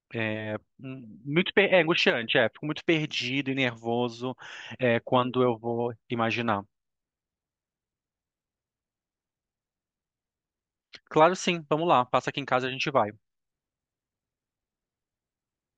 é, hum, muito pe- é, angustiante, é. Fico muito perdido e nervoso é, quando eu vou imaginar. Claro, sim. Vamos lá. Passa aqui em casa e a gente vai.